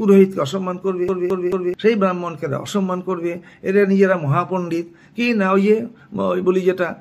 পুরোহিতকে অসম্মান করবে সেই ব্রাহ্মণকে অসম্মান করবে এরা নিজেরা মহাপণ্ডিত কি না ওই যে বলি যেটা